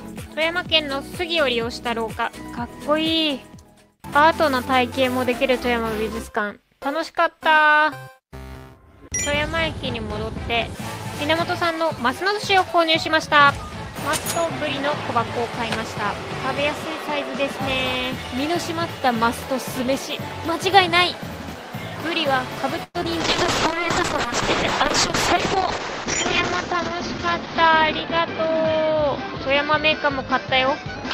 富山県の杉を利用した廊下かっこいいアートな体験もできる富山美術館楽しかった富山駅に戻って源さんのマスの寿司を購入しましたマスとブリの小箱を買いました食べやすいサイズですね身の締まったマスと酢飯間違いないブリはカブと人参が爽やかさ出してて相性最高富山楽しかったありがとう富山メーカーも買ったよ